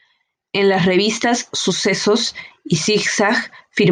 En las revistas "Sucesos" y Zig-Zag firmó